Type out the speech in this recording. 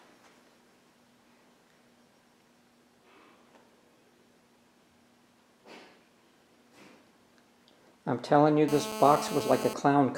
I'm telling you, this box was like a clown